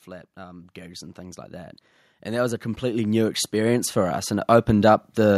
flat um, gigs and things like that and that was a completely new experience for us and it opened up the